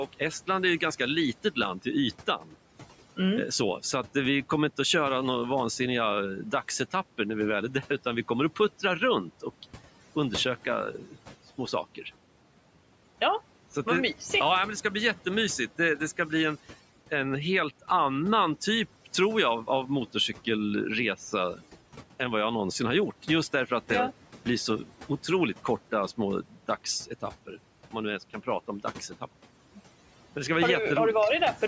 och Estland är ju ett ganska litet land till ytan. Mm. Eh, så, så att vi kommer inte att köra några vansinniga dagsetapper när vi väl är där, utan vi kommer att puttra runt och undersöka eh, små saker. Ja, så vad det, mysigt. Ja, men det ska bli jättemysigt. Det, det ska bli en, en helt annan typ, tror jag, av motorcykelresa än vad jag någonsin har gjort. Just därför att det ja. blir så otroligt korta små dagsetapper, om man nu ens kan prata om dagsetapper. Men det ska vara har, du, har du varit där